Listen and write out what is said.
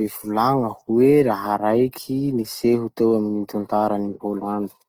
mivolagna hoe raha raiky niseho teo amy gny tantaran'i Holandy?